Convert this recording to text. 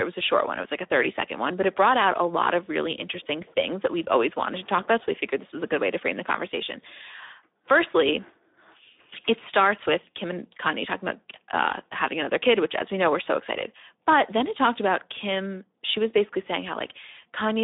It was a short one, it was like a 30 second one, but it brought out a lot of really interesting things that we've always wanted to talk about. So we figured this was a good way to frame the conversation. Firstly, it starts with Kim and Kanye talking about uh, having another kid, which, as we know, we're so excited. But then it talked about Kim. She was basically saying how, like, Kanye's